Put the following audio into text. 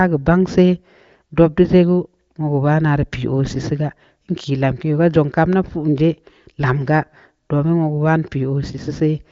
ban sa'ay dubbdə sii gue mu ubanaru pəə ɔ cəcə ga'a kə lampi ju kamna vu jə lamga'a domin ɔ mu won pə ɔ cəcə sa'ay